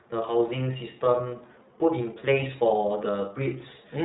the housing system put in place for the Brits